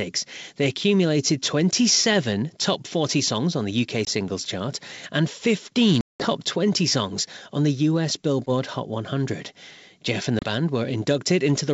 they accumulated 27 top 40 songs on the UK singles chart and 15 top 20 songs on the US Billboard Hot 100. Jeff and the band were inducted into the